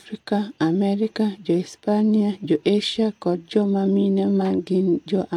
African America, jo Hispania, jo Asia kod jo ma mine gin jo